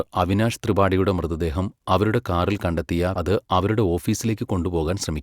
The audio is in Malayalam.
അവിനാഷ് ത്രിപാഠിയുടെ മൃതദേഹം അവരുടെ കാറിൽ കണ്ടെത്തിയ അത് അവരുടെ ഓഫീസിലേക്ക് കൊണ്ടുപോകാൻ ശ്രമിക്കുന്നു.